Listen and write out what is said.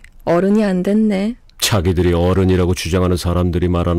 어른이 안 됐네. 자기들이 어른이라고 주장하는 사람들이 말하는